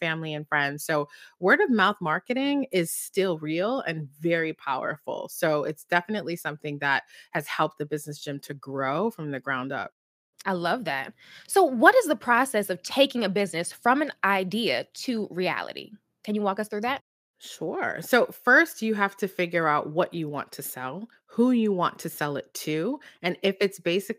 family and friends so word of mouth marketing is still real and very powerful so it's definitely something that has helped the business gym to grow from the ground up I love that. So, what is the process of taking a business from an idea to reality? Can you walk us through that? Sure. So, first, you have to figure out what you want to sell, who you want to sell it to, and if it's basically